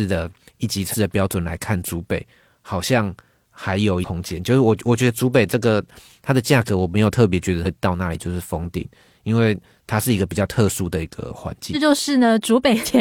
的一级城市的标准来看，竹北好像还有一空间。就是我，我觉得竹北这个它的价格，我没有特别觉得会到那里就是封顶。因为它是一个比较特殊的一个环境，就是呢，竹北钱